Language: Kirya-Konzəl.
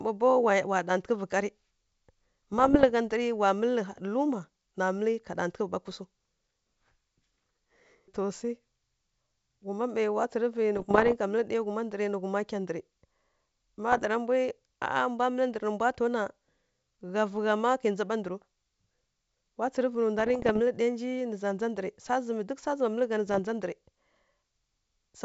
wi ɗantǝghǝvǝ, ma mǝlǝ gha ndǝrǝ wa ggyara har nǝ za mǝlǝ luma na mǝlǝ ka ɗantǝghǝvǝ va kusǝw toh sai wa tsǝrǝvǝ ma ghuma mai nǝ ghuma rǝnka mǝlǝ ɗai ghuma ndǝrǝ nǝ za ndza ndǝrǝ má ɗara mbwi a a mbwa mǝlǝ ndǝrǝ nǝ mbwa taw na gha nǝ vǝ gha ma ƙhǝi ndza ɓa ndǝrǝw wa tsǝrǝvǝ nǝ ndwa rǝnka mǝlǝ ɗai nji nǝ za ndza ndǝrǝ